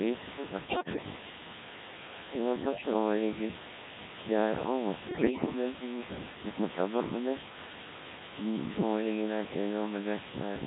wetepo tabako. Tewago tee o walege kiala awa owatu lepo meke meka napo taba madas, nimpo walekena tenawa madasnalea.